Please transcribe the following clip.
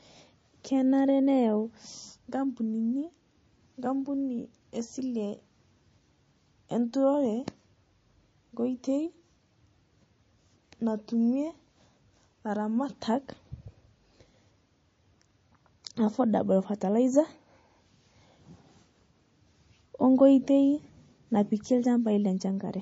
Kenare neyau nkampunini, enkampuni esile enturore nkoitei, natumie, laramatak affordable fertilizer ,onkoitei napikie ilchampai lenye nkare.